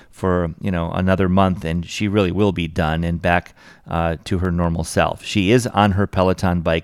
for you know another month and she really will be done and back uh, to her normal self she is on her peloton bike